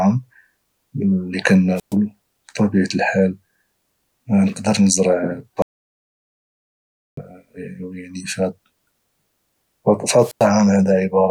اللي كناكل بطبيعة الحال نقدر نزرع الطعام او يعني فهاد الطعام هدا عبارة